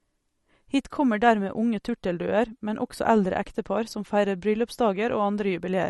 Hit kommer dermed unge turtelduer , men også eldre ektepar som feirer bryllupsdager og andre jubileer.